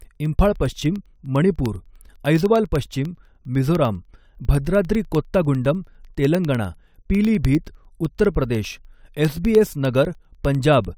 इम्फाळ पश्चिम मणिपूर ऐजवाल पश्चिम मिझोराम, भद्राद्री कोत्तागुंडम तेलंगणा पीलीभीत उत्तरप्रदेश एसबीएस नगर पंजाब